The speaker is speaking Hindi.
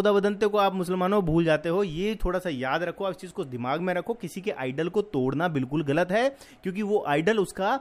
वदंते को आप मुसलमानों भूल जाते हो ये थोड़ा सा याद रखो आप इस चीज़ को दिमाग में रखो किसी के आइडल को तोड़ना बिल्कुल गलत है क्योंकि वो आइडल उसका